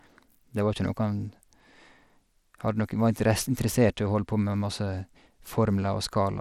Det var ikke noe han hadde noe var interess interessert i å holde på med masse formler og skalaer